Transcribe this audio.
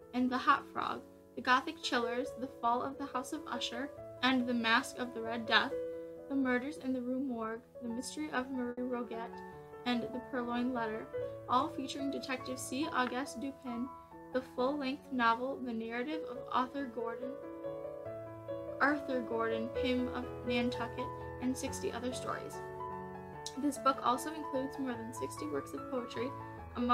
and The Hop-Frog, The Gothic Chillers, The Fall of the House of Usher, and The Masque of the Red Death, The Murders in the Rue Morgue, The Mystery of Marie Roget, and The Purloined Letter, all featuring Detective C. Auguste Dupin, the full-length novel The Narrative of Arthur Gordon, Arthur Gordon, Pym of Nantucket, and 60 other stories. This book also includes more than 60 works of poetry, among